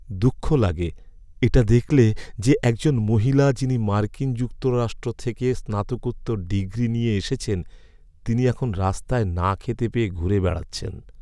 দুঃখ লাগে এটা দেখলে যে, একজন মহিলা যিনি মার্কিন যুক্তরাষ্ট্র থেকে স্নাতকোত্তর ডিগ্রি নিয়ে এসেছেন তিনি এখন রাস্তায় না খেতে পেয়ে ঘুরে বেড়াচ্ছেন।